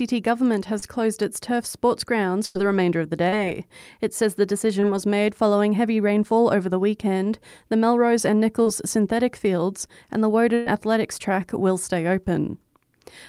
government has closed its turf sports grounds for the remainder of the day. It says the decision was made following heavy rainfall over the weekend. The Melrose and Nicholls synthetic fields and the Woden athletics track will stay open.